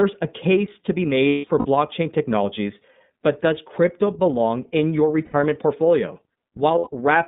there's a case to be made for blockchain technologies, but does crypto belong in your retirement portfolio? While rapidly